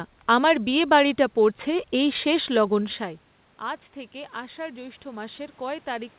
আমার বিয়েবাড়িটা পড়ছে এই শেষ লগনসায় আজ থেকে আষাঢ় জ্যৈষ্ঠ মাসের কয় তারিখ পড়ছে